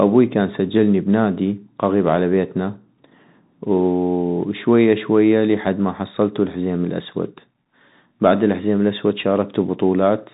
أبوي كان سجلني بنادي قغيب على بيتنا وشوية شوية لي حد ما حصلتو الحزيم الأسود ، بعد الحزيم الأسود شاركتو ابطولات